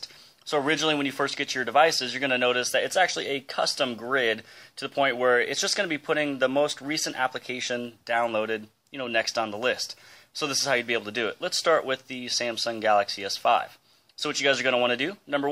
So originally when you first get your devices, you're going to notice that it's actually a custom grid to the point where it's just going to be putting the most recent application downloaded, you know, next on the list. So this is how you'd be able to do it. Let's start with the Samsung Galaxy S5. So what you guys are going to want to do, number